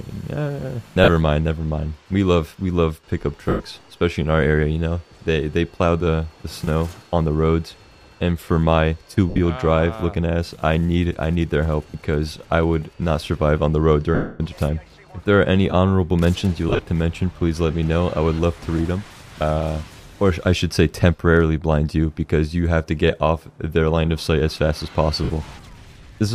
Eh, never mind, never mind. We love we love pickup trucks, especially in our area, you know. They they plow the, the snow on the roads. And for my two-wheel drive ah. looking ass, I need I need their help because I would not survive on the road during wintertime. If there are any honorable mentions you'd like to mention, please let me know. I would love to read them. Uh, or I should say temporarily blind you because you have to get off their line of sight as fast as possible. This